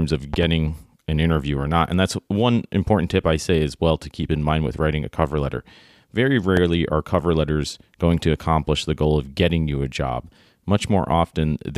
of getting an interview or not. And that's one important tip I say as well to keep in mind with writing a cover letter. Very rarely are cover letters going to accomplish the goal of getting you a job. Much more often,